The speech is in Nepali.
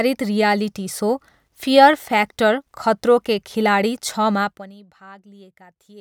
Reality show fear factor, Khatron Ke Khiladi छमा पनि भाग लिएका थिए।